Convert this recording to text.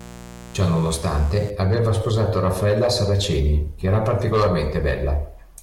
Ciò nonostante aveva sposato Raffaella Saraceni, che era particolarmente bella.